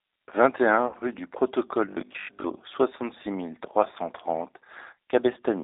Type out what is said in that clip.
vingt et un rue du Protocole de Kyoto, soixante-six mille trois cent trente Cabestany